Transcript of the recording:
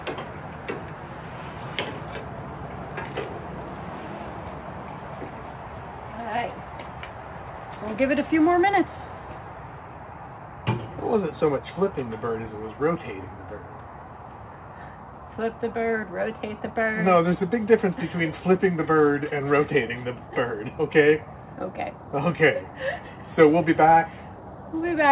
All right. So we'll give it a few more minutes wasn't so much flipping the bird as it was rotating the bird. Flip the bird, rotate the bird. No, there's a big difference between flipping the bird and rotating the bird, okay? Okay. Okay. So we'll be back. We'll be back